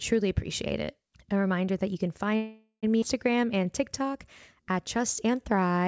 truly appreciate it. A reminder that you can find me Instagram and TikTok at Trust and Thrive.